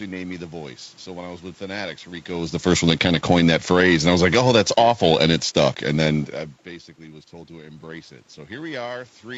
named me the voice. So when I was with Fanatics, Rico was the first one that kind of coined that phrase, and I was like, "Oh, that's awful," and it stuck. And then I basically was told to embrace it. So here we are, three